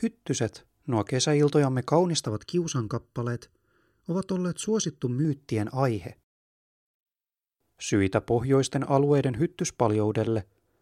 Hyttyset, nuo kesäiltojamme kaunistavat kiusankappaleet, ovat olleet suosittu myyttien aihe. Syitä pohjoisten alueiden hyttyspaljoudelle